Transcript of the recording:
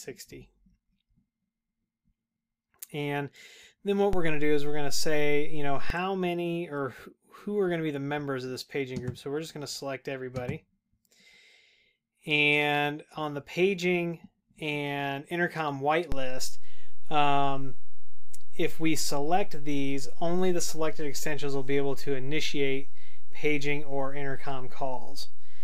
And then what we're going to do is we're going to say, you know, how many or who are going to be the members of this paging group. So we're just going to select everybody. And on the paging and intercom whitelist, um, if we select these, only the selected extensions will be able to initiate paging or intercom calls.